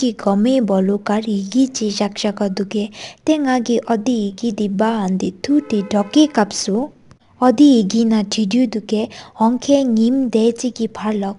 གོ་མི་བུ་ལུ་དཀར་ཧེ་གི་གཅིག་ཟག་ཟག་ཀོ་དུག། ཏཧ་ན་གི་ཨོ་དེ་ཧེ་གེ་དི་བ་ཧོན་དེ་གི། ཐུག་ཏེ་རྡོ་ཀི་ཀབ་སུ་ཨོ་དེ་ཧེ་གི་ན་ཐེའུ་དུག། ཧོང་མཁན་ཉི་མད་གལ་མོ་ཀུ་ཙི་ཀི་ཁིམ་ན།